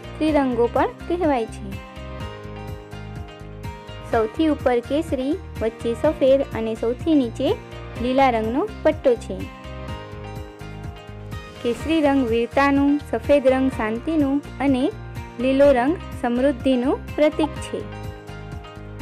ત્રિરંગો પણ કહેવાય છે સૌથી ઉપર કેસરી વચ્ચે સફેદ અને સૌથી નીચે લીલા રંગનો પટ્ટો છે કેસરી રંગ વીરતાનું સફેદ રંગ શાંતિનું અને લીલો રંગ સમૃદ્ધિનું પ્રતીક છે